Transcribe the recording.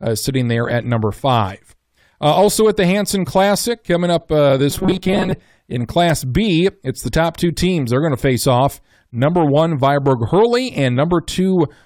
uh, sitting there at number five. Uh, also at the Hanson Classic coming up uh, this weekend in Class B, it's the top two teams. They're going to face off number one, Viborg Hurley, and number two,